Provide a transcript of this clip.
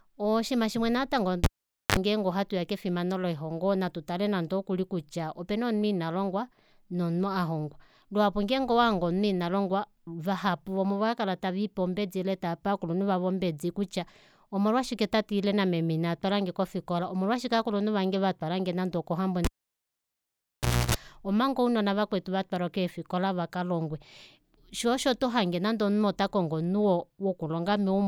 Oshiima shimwe natango ngenge otashiya kefimano lelongo natu tale nande okuli kutya opena omunhu inalongwa nomunhu alongwa luhapu ngenge owahange omunhu inalongwa vahapu vomuvo ohaakala taviipe ombedi ile tavape ovakulunhu vavo eembedi kutya omolwashike tate ile meme inaatwalange kofikola omolwashike aakulunhu vange vatwalange nande okohambo omanga ounona vakwetu vatwalwa keefikola vakalongwe shoo osho tohange omunhu nande otakongo omunhu wokulonga meumbo